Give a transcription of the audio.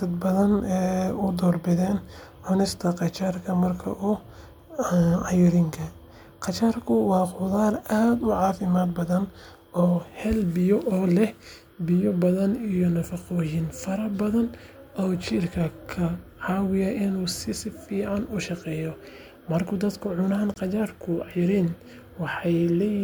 u door bidaan cunista qajaarka marka uu cayriin? Qajaarku waa khudrad aad u caafimaad badan oo leh biyo badan iyo nafaqooyin fara badan oo jirka ka caawiya inuu si fiican u shaqeeyo. Markay dadku cunaan qajaarka cayriin, waxay